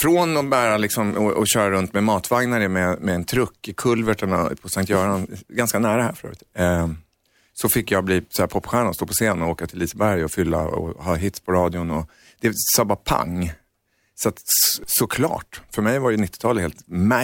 från att bära liksom, och, och köra runt med matvagnar med, med en truck i kulverten på Sankt Göran, ganska nära här förut, eh, så fick jag bli så här popstjärna och stå på scen och åka till Liseberg och fylla och ha hits på radion. Och, det sa bara pang. Så att, såklart, för mig var ju 90-talet helt magic.